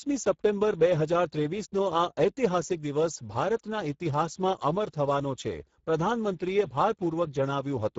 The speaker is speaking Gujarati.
સપ્ટેમ્બર બે હજાર ત્રેવીસનો આ ઐતિહાસિક દિવસ ભારતના ઈતિહાસમાં અમર થવાનો છે, પ્રધાનમંત્રીએ ભારપૂર્વક જણાવ્યું હતું.